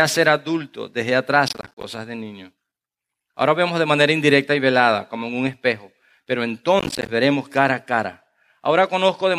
a ser adulto, dejé atrás las cosas de niño. Ahora vemos de manera indirecta y velada, como en un espejo, pero entonces veremos cara a cara. Ahora conozco de